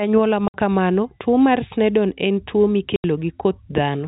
anyuola kamano, tuwo mar Sneddon en tuwo mikelo gi koth dhano.